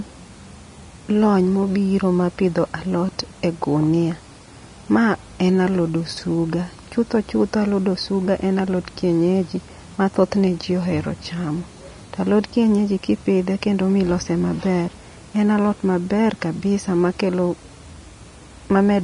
lony mobiro ma pidho alot e gunia, ma en alod osuga. Chutho chutho alod osuga en alot kienyaji ma thothne ji ohero chamo. Ta lod kienyeji kipidhe kendo milose maber, en alot maber kabisa ma kelo ma medo